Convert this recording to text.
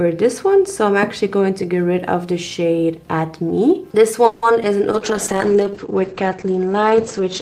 this one. So I'm actually going to get rid of the shade At Me. This one is an Ultra satin Lip with Kathleen Lights, which